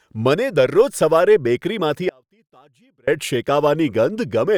મને દરરોજ સવારે બેકરીમાંથી બ્રેડ શેકાવાની ગંધ ગમે